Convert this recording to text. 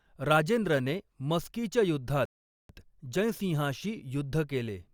राजेंद्रने मस्कीच्या युद्धात जयसिंहाशी युद्ध केले.